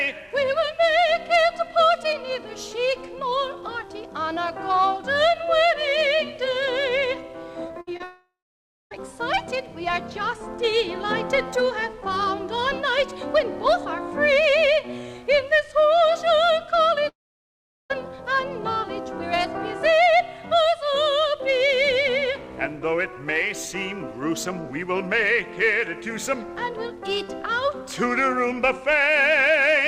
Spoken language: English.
We will make it a party, neither chic nor arty, on our golden wedding day. We are excited, we are just delighted to have found a night when both are free. In this social college and knowledge, we're as busy. And though it may seem gruesome, we will make it a twosome. And we'll eat out to the room buffet.